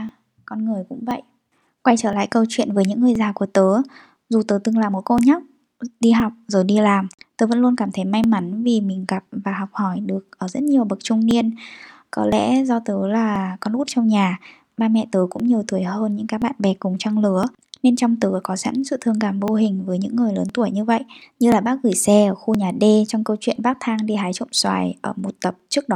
con người cũng vậy. Quay trở lại câu chuyện với những người già của tớ, dù tớ từng là một cô nhóc, đi học rồi đi làm, tớ vẫn luôn cảm thấy may mắn vì mình gặp và học hỏi được ở rất nhiều bậc trung niên. Có lẽ do tớ là con út trong nhà, ba mẹ tớ cũng nhiều tuổi hơn những các bạn bè cùng trang lứa, nên trong tớ có sẵn sự thương cảm vô hình với những người lớn tuổi như vậy, như là bác gửi xe ở khu nhà D trong câu chuyện bác thang đi hái trộm xoài ở một tập trước đó